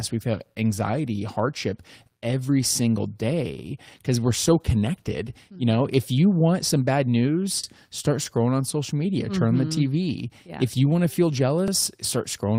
we felt anxiety, hardship every single day because we're so connected. Mm-hmm. You know, if you want some bad news, start scrolling on social media, mm-hmm. turn on the mm-hmm. TV. Yeah. If you want to feel jealous, start scrolling